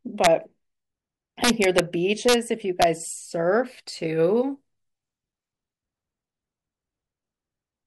But I hear the beaches, if you guys surf too.